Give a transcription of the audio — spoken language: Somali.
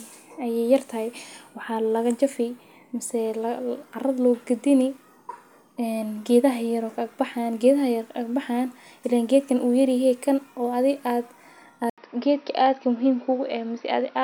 iyo Yartey. Waxaan laga jefey mise carad luugu gudini geedahay yar ag baxaan, geedahay yar ag baxaan. Ileen geedkan u yaryihi kan oo aadi aad aad geedka aadka muhiim kuugu ah mas'iis aad i